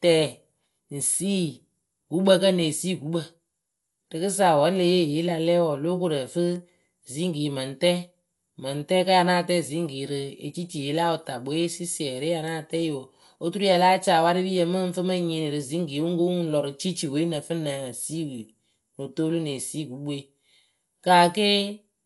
tɛɛ ŋ sii gukpǝ kǝ́ neh sii gukpǝ rɨkɨsa wǝ́ le yee eye la lɛ wǝǝ lóo koru ǝfɨ ziŋkii mɨŋ tɛ mɨŋ tɛ kǝ́ ya náa tɛɛ ziŋgii rɨ eciciye la wɨtakpǝ we kǝ́ ŋ ya náa tɛ yɨ wǝǝ oturu ya láa ca awarɨpiyǝ mɨŋ fɨ mɨŋ nyɩɩnɩ rɨ ziŋgii ye wɨŋ ko wɨŋ lɔ rɨ ciciwe nǝ fɨ neh sii no toollu neh sii gukpǝ we kaa ke